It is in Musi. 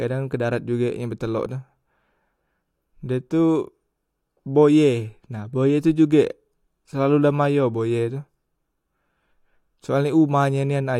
kadang ke darat juge ye betelok tu de tu boye, nah buaye tu jugek selalu dalam ayo boye tu, soale umah e nian